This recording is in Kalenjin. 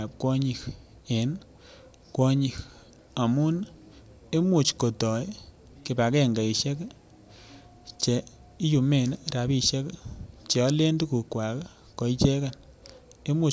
kwonyik en kwonyik, amun imuch kotoi kibakengeisiek che iyumen ii rabiisiek ii che alen tukukwak ii koicheken, imuch